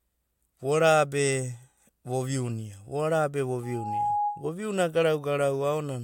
vora be voviuna. Voviuna garau garau aonanai